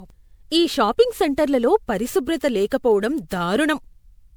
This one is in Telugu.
ఈ షాపింగ్ సెంటర్లలో పరిశుభ్రత లేకపోవడం దారుణం.